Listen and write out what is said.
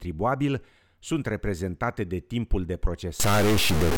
contribuabil sunt reprezentate de timpul de procesare și de